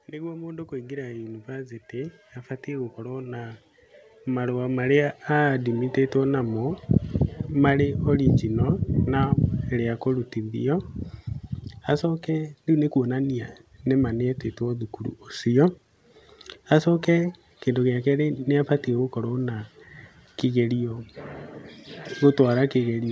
Nĩguo mũndũ kũingĩra yunibacĩtĩ, abatiĩ gũkorwo na marũa marĩa a admit ĩtwo namo, marĩ [c] original na rĩa kũrutithio, acoke, ũũ nĩ kuonania nĩma nĩ etĩtwo thukuru ũcuo, acoke kĩndũ gĩa kerĩ nĩabatiĩ gũkorwo na kĩgerio, gũtwara kĩgerio